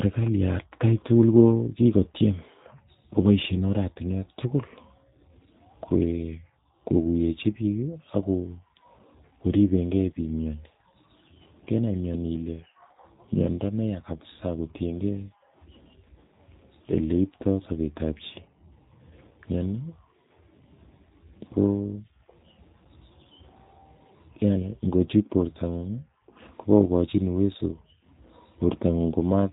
Sirkali atkai tugul ko kikotechi bik koriben ke miani, kenai miani ele miando neyae kabisa kotienge oleibto sabetab chi. Miani ko yaani ingochit bortang'ung ih kobogogochin huwezo bortang'ung ko